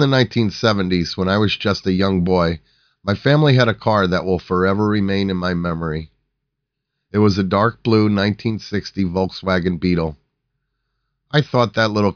the 1970s, when I was just a young boy, my family had a car that will forever remain in my memory. It was a dark blue 1960 Volkswagen Beetle. I thought that little